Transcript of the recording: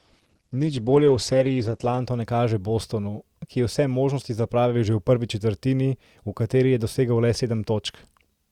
Nič bolje v seriji z Atlanto ne kaže Bostonu, ki je vse možnosti zapravil že v prvi četrtini, v kateri je dosegel le sedem točk.